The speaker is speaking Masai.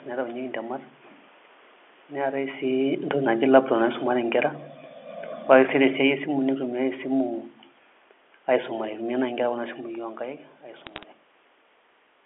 naitaunyeki ntemat neetae sii entoki naji laptop naisumare nkera ore si tesiai esimu nitumiai aisumie kuna simui onkaik aisumare.